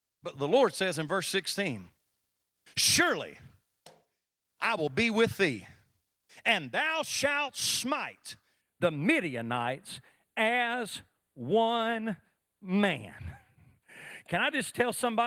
but the Lord says in verse 16, Surely I will be with thee, and thou shalt smite the Midianites as one man. Can I just tell somebody?